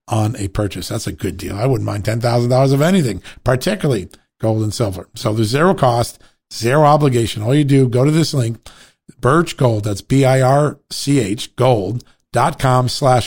on a purchase. That's a good deal. I wouldn't mind $10,000 of anything, particularly gold and silver. So there's zero cost, zero obligation. All you do, go to this link, Birch Gold, that's B-I-R-C-H, gold.com slash